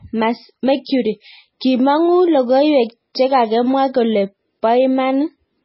Mercury; kimongu logoiwek chekakemwa kole bo imanit